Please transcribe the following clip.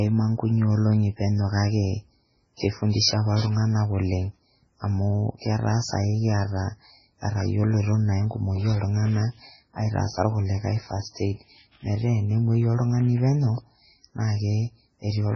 Keima nkunyi olong`i penyo kake keifundisha apa iltung`anak oleng amu eta saai ekiata, etayiolito enkumoi oo iltung`anak aitasa ilkulikae first aid metaa tenemuoyu oltung`ani penyo naa kee ketiii